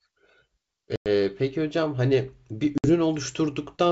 Ee, peki hocam hani bir ürün oluşturduktan